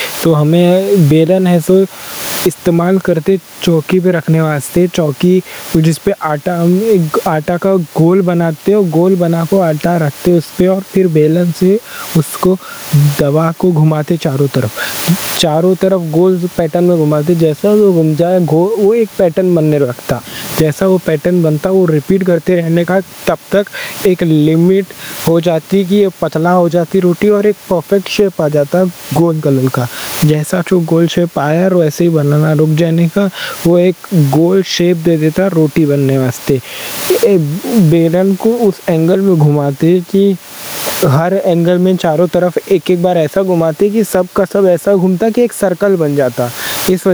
تو ہمیں بیلن ہے، اسو استعمال کرتے، چوکی پہ رکھنے واسطے۔ چوکی جس پہ آٹا، آٹا کا گول بناتے، گول بنا کو آٹا رکھتے اُس پہ۔ اور پھر بیلن سے اُس کو دبا کے گھماتے، چاروں طرف، چاروں طرف گول پیٹن میں گھماتے، جیسا جو گھوم جائے۔ گول، وہ ایک پیٹن بنتا۔ جیسا وہ پیٹن بنتا، وہ ریپیٹ کرتے رہنے کا، تب تک ایک لیمیٹ ہو جاتی کہ روٹی پتلا ہو جاتی۔ اور ایک پرفیکٹ شیپ آ جاتا۔ جیسا جو گول شیپ آیا، وہ ایسے بننا رک جانے کا۔ وہ ایک گول شیپ دے دیتا روٹی بننے واسطے۔ بیلن کو اُس اینگل میں گھماتے کہ ہر اینگل میں چاروں طرف ایک ایک بار ایسا گھماتے کہ سب کا سب ایسا گھومتا کہ ایک سرکل بن جاتا۔ اس